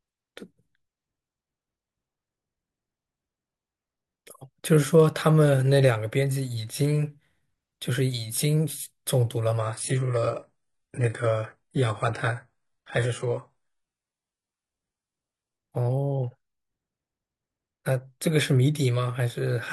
就是说他们那两个编辑已经就是已经吸中毒了吗？吸入了那个一氧化碳，还是说哦？那这个是谜底吗？还是还